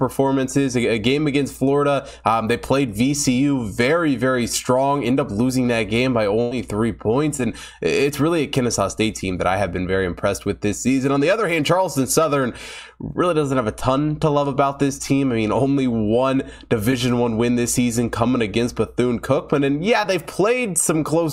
performances. A, game against Florida, um, they played VCU very very strong, end up losing that game by only three points points. And it's really a Kennesaw State team that I have been very impressed with this season. On the other hand, Charleston Southern really doesn't have a ton to love about this team. I mean, only one Division One win this season coming against Bethune Cookman, and yeah, they've played some close